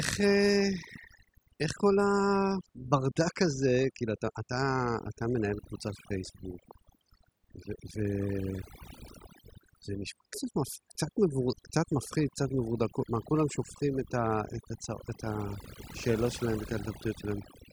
איך, אה, איך כל הברדק הזה, כאילו, אתה, אתה, אתה מנהל קבוצת פייסבוק, ו... ו... זה נשמע קצת, מפ... קצת, מבור... קצת מפחיד, קצת מבורדק. מה, כולם שופכים את, ה... את, הצר... את, ה... השאלות שלהם ואת ההתלבטויות שלהם.